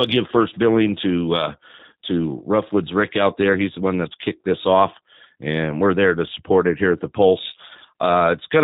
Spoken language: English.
give first billing to uh, to Roughwoods Rick out there. He's the one that's kicked this off, and we're there to support it here at the Pulse. Uh, it's going